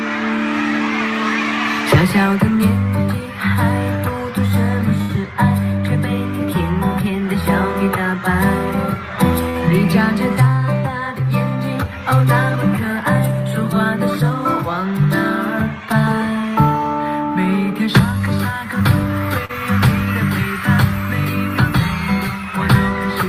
小小的年纪还不懂什么是爱，却被你甜甜的笑给打败。你眨着大大的眼睛，哦，那么。